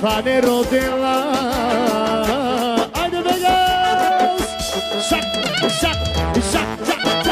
farero de ai de Vegas sac, şak